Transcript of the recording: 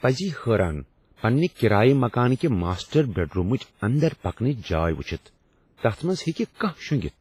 پزی حٲران پنٛنہ کرایہ مکان کہ ماسٹر بیڈرومٕچ اندر پکنچ جاے وٕچھتھ، تتھ منٛز ہیٚکہ کانہہ شوٚنگتھ